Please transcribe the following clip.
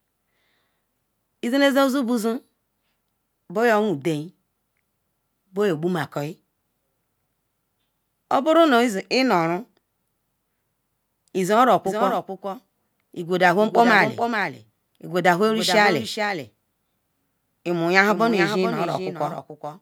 izenezenbo zon boyolo omakol oboro inonu izen oro okulau igudonwa mkpoma ela igudonwel ri shi eli emma ya nhan beneshi nu oro okuku